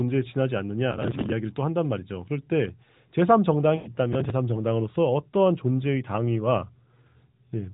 존재에 지나지 않느냐라는 식의 음. 이야기를 또 한단 말이죠. 그럴 때 제3정당이 있다면 제3정당으로서 어떠한 존재의 당위와 예,